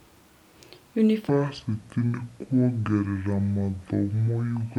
yunibacĩtĩ nĩkuongerera mathomo